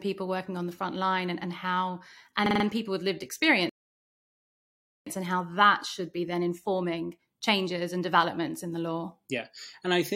people working on the front line and, and how and people with lived experience and how that should be then informing changes and developments in the law. Yeah. And I